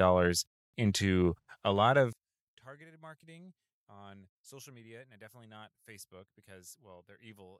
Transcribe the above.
into a lot of targeted marketing on social media and definitely not Facebook because, well, they're evil